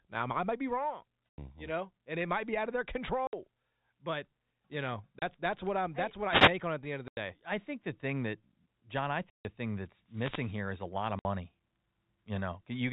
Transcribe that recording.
Now, I might be wrong, mm-hmm. you know, and it might be out of their control, but you know that's that's what I'm that's what I bank on at the end of the day. I think the thing that John, I think the thing that's missing here is a lot of money. You know, you